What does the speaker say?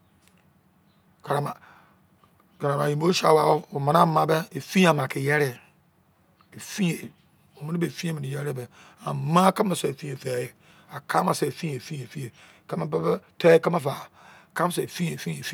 kara ama umu suower ka emi ifiyen ama ke yere infiyen umene ba ifi ye bo mu yere be ama se keme se ifi ye fe akamase ifiye ifiye ifiye keme bebe te keme f ama se ifiye ifiyen